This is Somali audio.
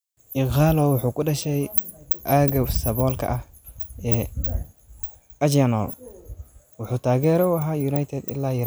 Ighalo wuxuu ku dhashay aagga saboolka ah ee Ajegunle, wuxuu taageere u ahaa United ilaa